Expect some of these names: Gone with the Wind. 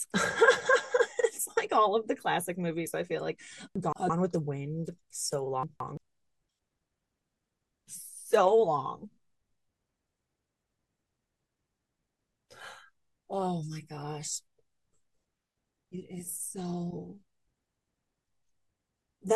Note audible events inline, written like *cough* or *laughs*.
*laughs* it's like all of the classic movies, I feel like. Uh, Gone with the Wind, so long. So long. Oh my gosh. It is so